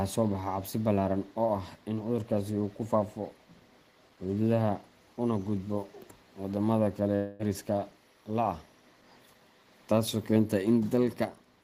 soo baxa cabsi ballaaran oo ah in cudurkaas uu ku faafo xuduudaha una gudbo waddamada kale deriska la ah, taasoo keenta in dalalka